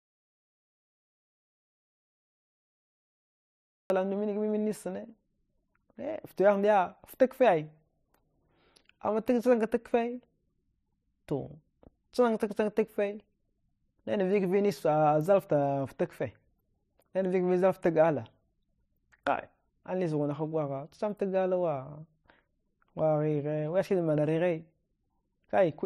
asalamdu miga min nischana yee ftawiyah ndiya ftag kfi ai amma chachamka tag kfee to chachamka chachamka tagkfee naina vika via zal fta tagkfee nina vika via zall ftga ala kai a nisghunaha gwagha chacham tag alawa waghighe wiyah skida manarighe kai ko